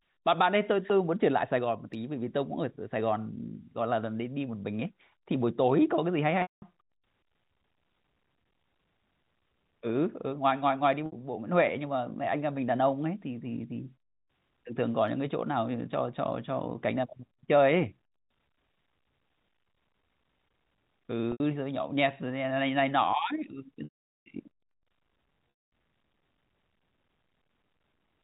Bạn bạn ấy tôi tôi muốn trở lại Sài Gòn một tí bởi vì tôi cũng ở ở Sài Gòn gọi là lần đi đi một mình ấy. Thì buổi tối có cái gì hay hay Ừ, ừ ngoài ngoài ngoài đi bộ bộ Nguyễn Huệ nhưng mà mẹ anh em mình đàn ông ấy thì thì thì thường thường có những cái chỗ nào cho cho cho cánh đàn ông chơi ấy. ừ rồi nhậu nhẹt rồi này này, này nọ ấy. ừ,